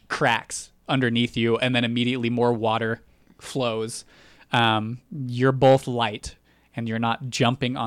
cracks underneath you, and then immediately more water flows. Um, you're both light, and you're not jumping on